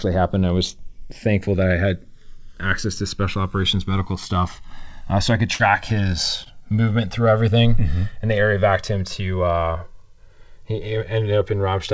happened. I was thankful that I had access to special operations medical stuff, uh, so I could track his movement through everything. Mm-hmm. And they air evac him to uh, he ended up in Ramstall